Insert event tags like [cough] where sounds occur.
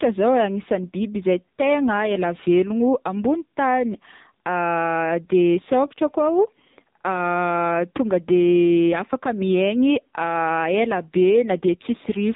zao anisan'ny biby zay tegna ela velogno ambony tany [hesitation] de sôkatra [hesitation] tonga de afaka [hesitation] miaigny elabe na de tsy misy